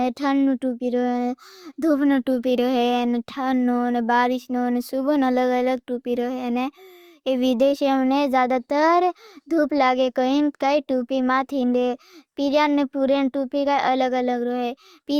थन्नो तूपी रोई। धूपनो तूपी रोई, थन्नो और बारिषनो और सुबन अलग-अलग तूपी रोई। विदेशे में जदातर धूप लागे कहें काई तूपी माथ हिंदे। पिर्यान ने पुरेन तूपी काई अलग-अलग रोई।